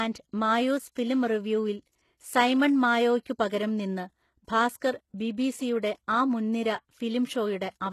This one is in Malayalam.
ആന്‍റ് മായോസ് ഫിലിം റിവ്യൂ'വില്‍ സൈമണ്‍ മായോയ്ക്കു പകരം നിന്ന് ഭാസ്കര്‍ ബിബിസിയുടെ ആ മുൻനിര ഫിലിം ഷോയുടെ